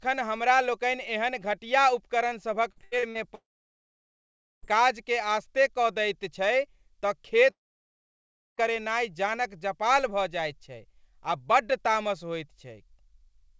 जखन हमरा लोकनि एहन घटिया उपकरणसभक फेरमे काजकेँ आसते कऽ दैत छै तँ खेतमे करेनाइ जानक जपाल भऽ जायत छै आ बड्ड तामस होइत छैक।